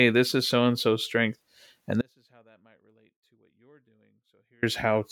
this is so and so strength and here's how